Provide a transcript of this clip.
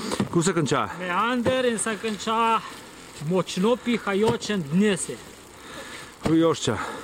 Kako se konča? Meander in se konča močno pihajočen dnesi. Kako jošča?